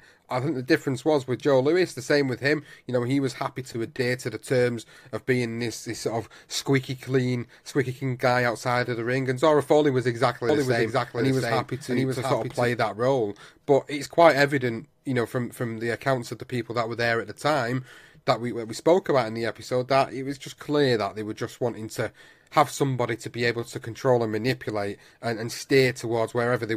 I think the difference was with Joe Louis, the same with him. You know, he was happy to adhere to the terms of being this, this sort of squeaky clean, squeaky clean guy outside of the ring. And Zora Folley was exactly the same, and he was happy to, to sort of play that role. But it's quite evident, you know, from, from the accounts of the people that were there at the time that we we spoke about in the episode that it was just clear that they were just wanting to have somebody to be able to control and manipulate and, and steer towards wherever they